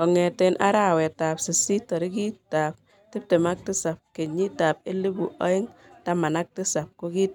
Kongete arawet ab sist tarik ab tiptem ak tisap, kenyit ab elpu aeng taman ak tisap kokitai